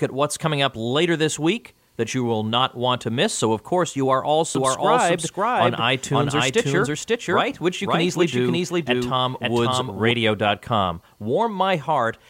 at what's coming up later this week that you will not want to miss. So, of course, you are all subscribed on iTunes or Stitcher, right? Which you can easily do at tomwoodsradio.com. Warm my heart